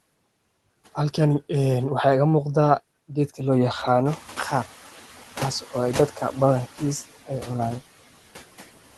Halkani waxa igamuqda gedka loyaqano khat kaso dadka badaan eey cunan